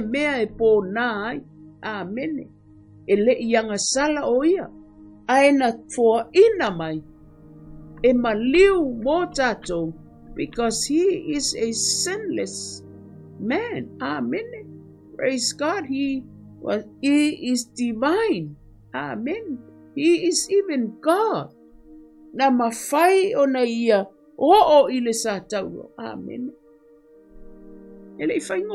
mea e pō nā ai. Amen. E le ianga sala o ia mai e maliu mō tātou because he is a sinless man. Amen. Praise God. He was he is divine. Amen. He is even God. Na mawhai o na ia o o ile sa taulo. Amen. Ele i whaingo